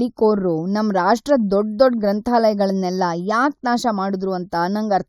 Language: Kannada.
ದಾಳಿಕೋರ್ರು ನಮ್ ರಾಷ್ಟ್ರದ್ ದೊಡ್ದೊಡ್ ಗ್ರಂಥಾಲಯಗಳ್ನೆಲ್ಲ ಯಾಕ್ ನಾಶ ಮಾಡುದ್ರು ಅಂತ